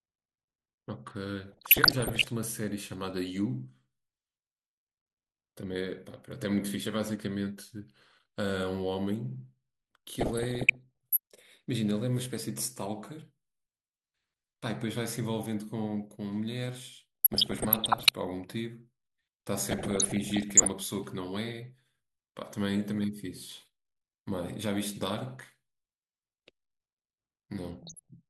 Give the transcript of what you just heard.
Ok. Já, já viste uma série chamada You? Também, é, pá, pronto, é muito fixe. É basicamente ah, um homem que ele é. Imagina, ele é uma espécie de stalker, pá, e depois vai se envolvendo com, com mulheres, mas depois mata-as por algum motivo. Está sempre a fingir que é uma pessoa que não é. Pá, também, também é fixe. Mas já viste Dark? Não.